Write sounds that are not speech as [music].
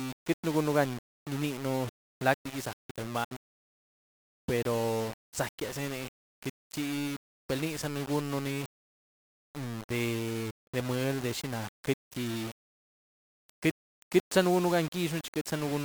nú gun nú gan inyénú lac'tíé gí zac' tïé galmbany pero zac'gyíáz ni ní, queity chi bal inizanú gun nú ni [hesitation] déh müly, déh xina, queity q't'-q't' záën guíenugan quiezhën, xi queity zaën gun